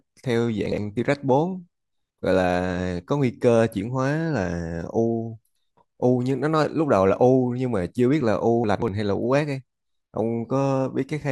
theo dạng T-rex bốn gọi là có nguy cơ chuyển hóa là u u nhưng nó nói lúc đầu là u nhưng mà chưa biết là u lành hay là u ác ấy. ông có biết cái khái